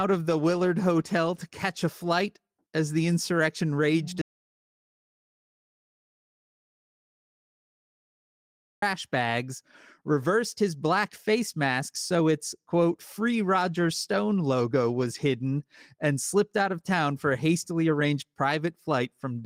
out of the Willard Hotel to catch a flight as the insurrection raged trash bags, reversed his black face mask so its, quote, free Roger Stone logo was hidden, and slipped out of town for a hastily arranged private flight from